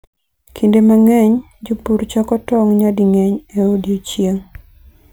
Kinde mang'eny, jopur choko tong' nyading'eny e odiechieng'.